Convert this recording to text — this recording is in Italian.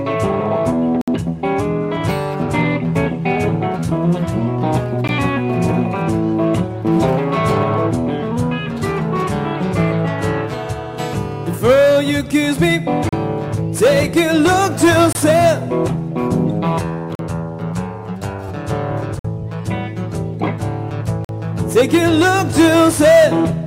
me, take a look to yourself. Take a look to yourself.